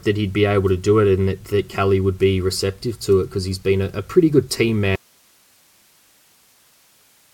that he'd be able to do it and that, that Kelly would be receptive to it because he's been a, a, pretty good team man